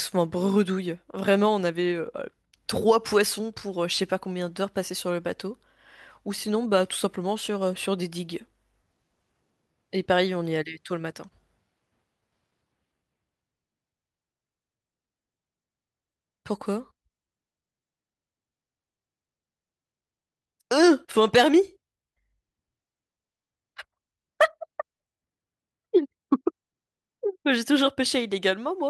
souvent bredouille. Vraiment, on avait euh, trois poissons pour euh, je sais pas combien d'heures passées sur le bateau. Ou sinon, bah, tout simplement sur, euh, sur des digues. Et pareil, on y allait tôt le matin. Pourquoi? Euh, faut un permis? Moi, J'ai toujours pêché illégalement, moi.